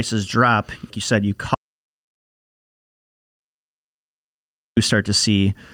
prices drop, like you said, you couple start to see